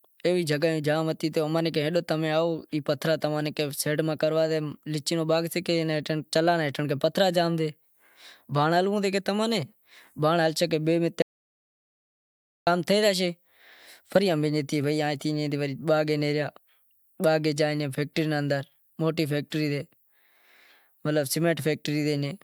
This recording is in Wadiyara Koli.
تو موں نیں کیدو کہ پتھرا